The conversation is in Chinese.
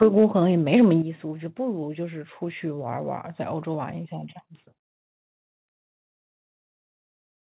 回国可能也没什么意思，我觉得不如就是出去玩儿玩儿在欧洲玩一下这样子。